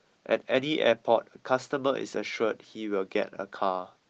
at any airport a customer is assured he will get a car